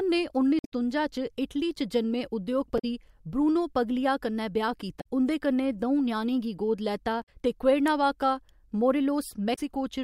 ने उन्नी सतुंजा च इटली च जन्मे उद्योगपति ब्रूनो पगलिया कन्नै ब्याह्‌‌ कीता, उं'कन्नै द'ऊं ञ्याणें गी गोद लैता ते क्वेर्नावाका, मोरेलोस, मैक्सिको च